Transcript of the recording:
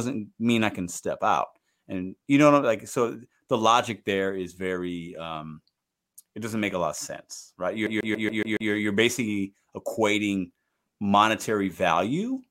doesn't mean I can step out. And you know, like, so the logic there is very, um, it doesn't make a lot of sense, right? You're you're basically equating monetary value